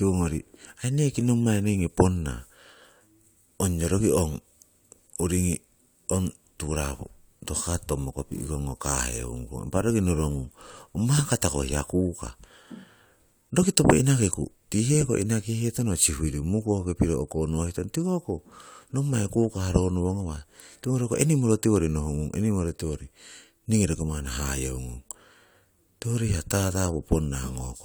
tiwongori aii neki nommai nei ponna ongo roki ong uringii ong turapu tohka totommo kopi'kong kahewungkong. Impah roki norongkung makatah ko hiya kukah, roki topo inakiku tii heko inahiketono sihuro mukoki piro o'konohetong, tiko hoko nommai ronowo ngawah. Tiwongori hoko enimoro tiwori nohungung, enimoro tiwori ningii roki manni hayeungong tiko tatapu ponna ngokong.